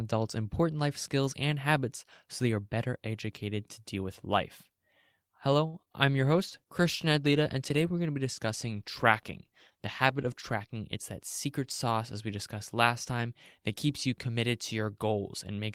adults important life skills and habits so they are better educated to deal with life. Hello, I'm your host, Christian Adlita, and today we're going to be discussing tracking. The habit of tracking, it's that secret sauce, as we discussed last time, that keeps you committed to your goals and makes